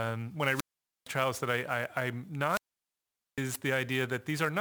um, when I trials that I, I am not is the idea that these are not